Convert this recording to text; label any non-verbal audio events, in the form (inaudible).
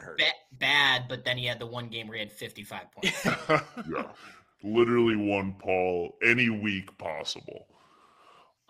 hurt, bad. But then he had the one game where he had fifty five points. (laughs) yeah, literally one Paul any week possible.